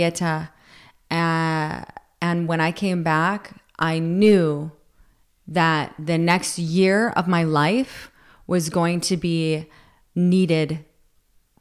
dieta. Uh, and when I came back, I knew that the next year of my life was going to be needed